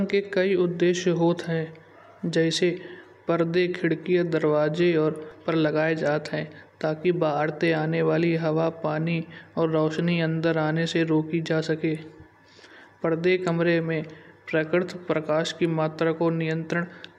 के कई उद्देश्य होते हैं जैसे पर्दे खिड़कियाँ दरवाजे और पेड़ लगाए जाते हैं। ताकि बाहर से आने वाली हवा पानी और रोशनी अंदर आने से रोकी जा सके। पर्दे कमरे में प्रकट प्रकाश की मात्रा को नियंत्रण